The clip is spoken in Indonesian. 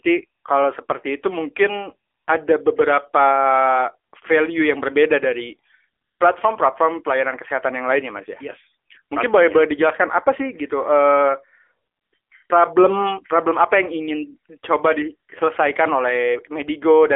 berarti kalau seperti itu mungkin ada beberapa value yang berbeda dari platform-platform pelayanan kesehatan yang lainnya, Mas ya. Yes. Mungkin boleh ya. boleh dijelaskan apa sih gitu uh, problem problem apa yang ingin coba diselesaikan oleh Medigo